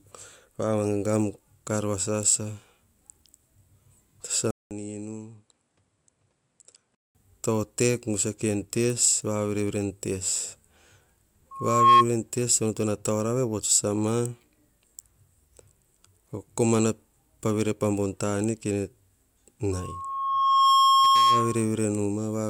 vagam kar va sasa, sasa me en inu ta otek gusa ki en tes, vavere en tes. Va verevere en tes onoto na taurave, vots sasama, kokomana pa vere pa bon tane ke ne nai ka vavere vere noma, va